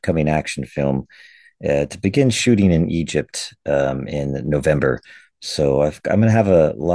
upcoming action film uh, to begin shooting in Egypt um, in November. So I've, I'm going to have a lot